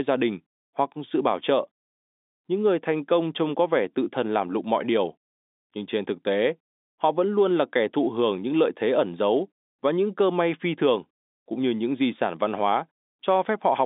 gia đình hoặc sự bảo trợ những người thành công trông có vẻ tự thần làm lụng mọi điều nhưng trên thực tế họ vẫn luôn là kẻ thụ hưởng những lợi thế ẩn giấu và những cơ may phi thường cũng như những di sản văn hóa cho phép họ học